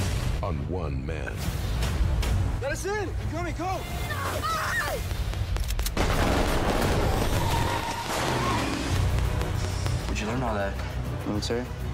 On one man. Let us in. you coming. Go. No. Where'd you learn all that? Military?